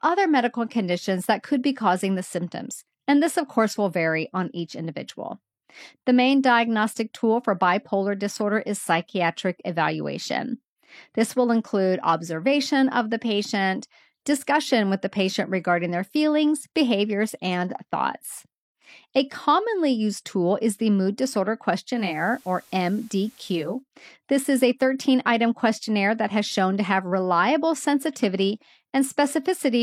other medical conditions that could be causing the symptoms. And this, of course, will vary on each individual. The main diagnostic tool for bipolar disorder is psychiatric evaluation. This will include observation of the patient, discussion with the patient regarding their feelings, behaviors, and thoughts. A commonly used tool is the Mood Disorder Questionnaire, or MDQ. This is a 13 item questionnaire that has shown to have reliable sensitivity and specificity